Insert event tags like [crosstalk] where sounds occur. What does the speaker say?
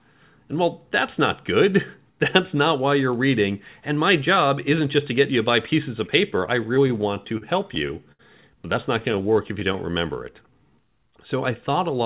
And well, that's not good. [laughs] That's not why you're reading. And my job isn't just to get you to buy pieces of paper. I really want to help you, but that's not going to work if you don't remember it. So I thought a lot